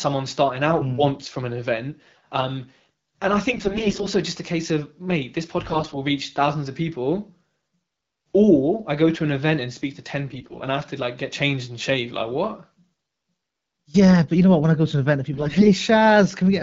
someone starting out mm. wants from an event. Um, and I think for me, it's also just a case of, mate, this podcast will reach thousands of people, or I go to an event and speak to ten people, and I have to like get changed and shave. Like what? Yeah, but you know what? When I go to an event, and people are like, "Hey, Shaz, can we get